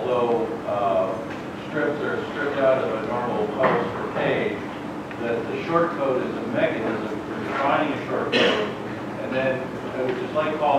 although uh, Scripts are stripped out of a normal post or page, that the short code is a mechanism for defining a short code, and then, uh, which is like calling